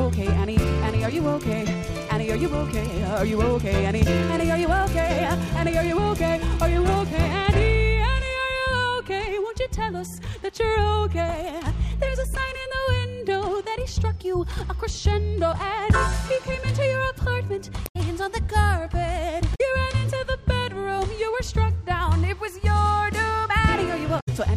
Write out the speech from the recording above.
okay, Annie? Annie, are you okay? Annie, are you okay? Are you okay, Annie? Annie, window and he came into your apartment. bloodstains on the carpet. You ran into the bedroom. You were struck down. It was your doom. Annie, are you So Annie,